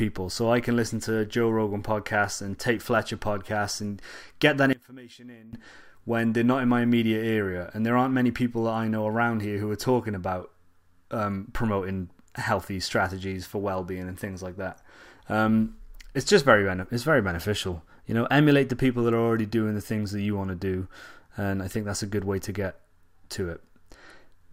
people. So I can listen to Joe Rogan podcasts and Tate Fletcher podcasts and get that information in when they're not in my immediate area. And there aren't many people that I know around here who are talking about um, promoting healthy strategies for well-being and things like that. Um, it's just very it's very beneficial. You know, emulate the people that are already doing the things that you want to do, and I think that's a good way to get to it.